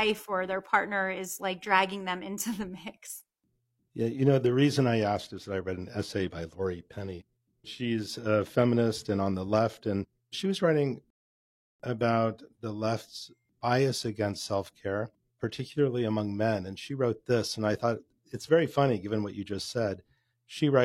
wife or their partner is like dragging them into the mix. Yeah, you know, the reason I asked is that I read an essay by Laurie Penny. She's a feminist and on the left, and she was writing about the left's bias against self care particularly among men. And she wrote this, and I thought it's very funny given what you just said. She